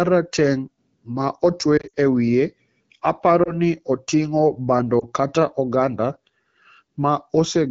marateng ma otwe e wiye aparo ni otingo bando kata oganda ma